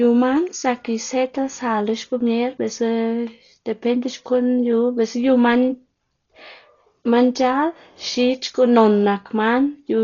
yu man zak iseꞌdlsa lo xkomier, biꞌltse depende xkuꞌn yu biꞌltse yu man, man c̲h̲al x̱id xkuꞌn non nak man yu